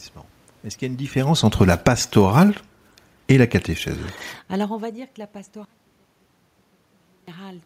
Mm. Est-ce qu'il y a une différence entre la pastorale et la catéchèse Alors on va dire que la pastorale peut-être est un petit peu plus générale